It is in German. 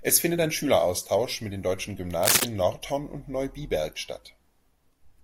Es findet ein Schüleraustausch mit den deutschen Gymnasien Nordhorn und Neubiberg statt.